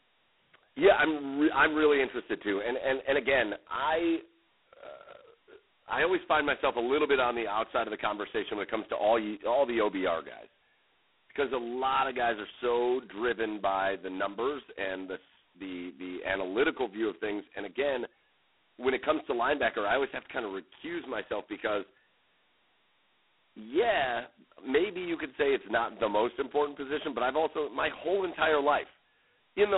Yeah, I'm re- I'm really interested too. And and and again, I uh, I always find myself a little bit on the outside of the conversation when it comes to all you, all the OBR guys because a lot of guys are so driven by the numbers and the the the analytical view of things. And again, when it comes to linebacker, I always have to kind of recuse myself because yeah, maybe you could say it's not the most important position, but I've also my whole entire life in the